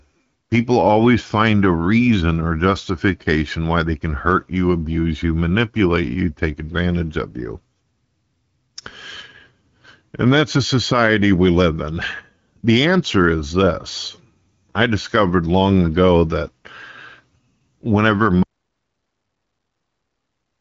People always find a reason or justification why they can hurt you, abuse you, manipulate you, take advantage of you. And that's the society we live in. The answer is this I discovered long ago that whenever my